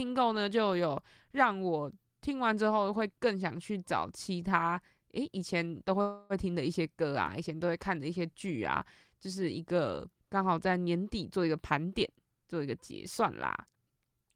Go》呢，就有让我听完之后会更想去找其他，哎，以前都会听的一些歌啊，以前都会看的一些剧啊，就是一个刚好在年底做一个盘点，做一个结算啦，